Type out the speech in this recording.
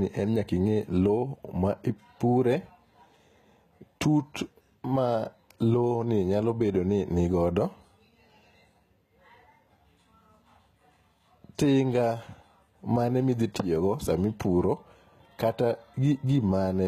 en ni nyaka ing'e low ma ipure, tut ma low ni nyalo bedo ni nigodo, tinga mane mi dhi tiyogo samipuro kata gimane